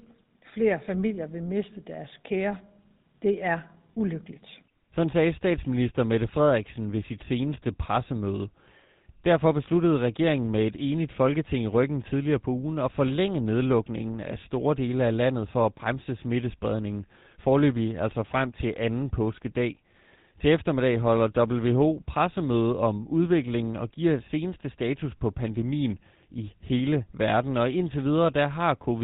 Flere familier vil miste deres kære. Det er ulykkeligt. Sådan sagde statsminister Mette Frederiksen ved sit seneste pressemøde. Derfor besluttede regeringen med et enigt folketing i ryggen tidligere på ugen at forlænge nedlukningen af store dele af landet for at bremse smittespredningen, forløbig altså frem til anden påskedag. Til eftermiddag holder WHO pressemøde om udviklingen og giver seneste status på pandemien i hele verden. Og indtil videre, der har